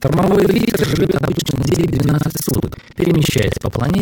Штормовой ветер живет обычно 9-12 суток, перемещаясь по планете